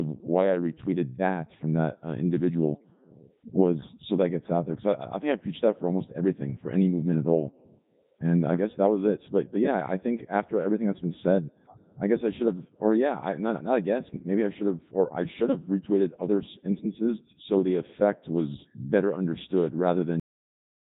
of why I retweeted that from that uh, individual was so that gets out there because I, I, think I preached that for almost everything for any movement at all, and I guess that was it. So, but but yeah, I think after everything that's been said, I guess I should have, or yeah, I, not not I guess maybe I should have, or I should have retweeted other instances so the effect was better understood rather than